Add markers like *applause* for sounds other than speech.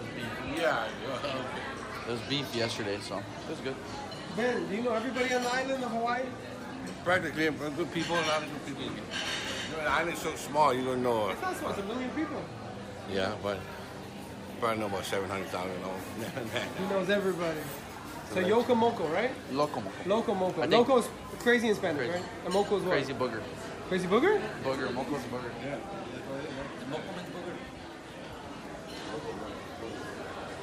beef. Yeah. It was beef yesterday, so it was good. Ben, do you know everybody on the island of Hawaii? Practically, good people, a lot of good people. An island so small, you don't know. It's not small, it's a million people. Yeah, but probably know about 700,000 *laughs* he knows everybody. So Yokomoco, right? Locomoco. Locomoco. I Loco is crazy in Spanish, crazy. right? And Moco is what? Crazy booger. Crazy booger? Booger. Moco's booger. Yeah. Moco means booger.